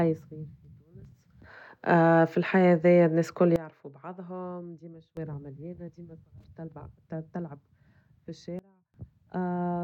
هادي ببكال والكل يعرف بعضهم والأجواء كانت ديما عائلية وديما نديروا في حاجتنا مع بعضنا والناس كانوا يعاونوا